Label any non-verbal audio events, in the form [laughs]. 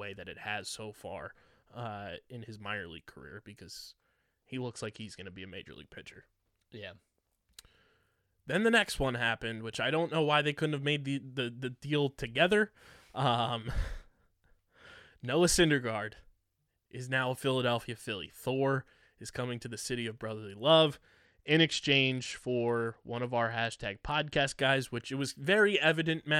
way that it has so far uh, in his minor league career because he looks like he's going to be a major league pitcher. Yeah. Then the next one happened, which I don't know why they couldn't have made the, the, the deal together. Um, [laughs] Noah Syndergaard is now a Philadelphia Philly. Thor is coming to the city of brotherly love in exchange for one of our hashtag podcast guys, which it was very evident, Matt,